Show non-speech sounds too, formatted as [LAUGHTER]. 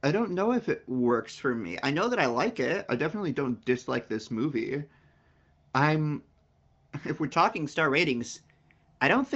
I don't know if it works for me. I know that I like it. I definitely don't dislike this movie. I'm [LAUGHS] if we're talking star ratings, I don't think